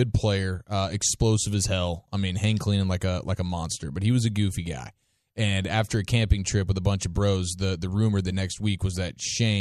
good player, uh, explosive as hell. I mean, hang cleaning like a like a monster, but he was a goofy guy. And after a camping trip with a bunch of bros, the the rumor the next week was that Shane